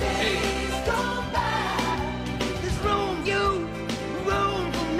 Days gone by. There's room you, room for